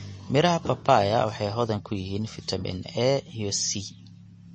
Midhaha papaya waxay hodan ku yihiin fiitamiin A iyo C.